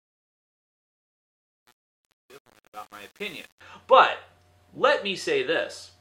soon. So that's why I kind of have to be ambivalent about my opinion. But let me say this,